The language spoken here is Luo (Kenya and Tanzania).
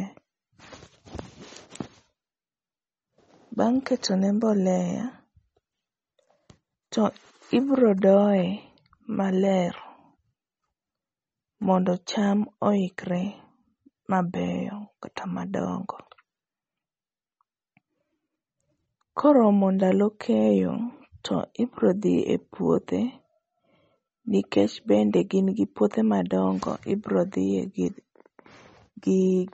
Bang' ketone mbolea to ibiro doye maler mondo cham oikre mabeyo kata madongo. Koromo ndalo keyo to ibiro dhi e puothe nikech bende gin gi puothe madongo, ibiro dhiye gi